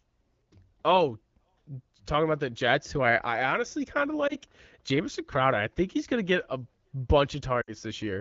Oh, talking about the Jets, who I, I honestly kind of like, Jamison Crowder. I think he's going to get a bunch of targets this year.